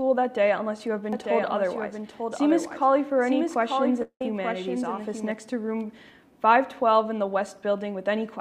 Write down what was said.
that day unless you have been told otherwise. See Ms. Colley for any questions in Humanities office next to room 512 in the West Building with any